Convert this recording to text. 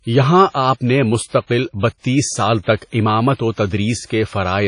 یہاں آپ نے مستقل بتیس سال تک امامت و تدریس کے فرائض